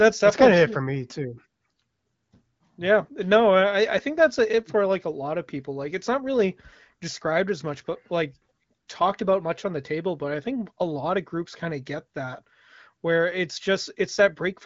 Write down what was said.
that's that's kind of it for me too. Yeah, no, I, I think that's it for like a lot of people. Like, it's not really described as much, but like talked about much on the table. But I think a lot of groups kind of get that, where it's just it's that break